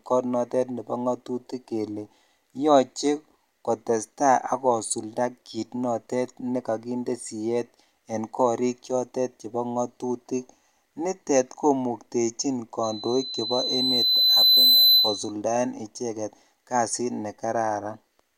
got notet nebo ngatutik kele yoche kotestai ak kosulda kiit notet ne kakinde siyet en gorik chotet chebo ngatutik, nitet komuktechin kandoik chebo emetab Kenya kosuldaen icheket kasit ne kararan.